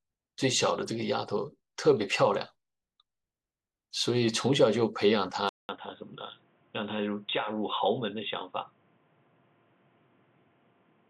最小的这个丫头特别漂亮，所以从小就培养她，让她什么呢？让她入嫁入豪门的想法。